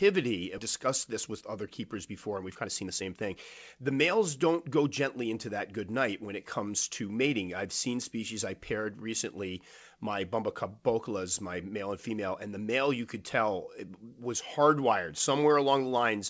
captivity discussed this with other keepers before, and we've kind of seen the same thing, the males don't go gently into that good night when it comes to mating. I've seen species I paired recently, my Bumba caboclas, my male and female, and the male you could tell was hardwired. Somewhere along the lines,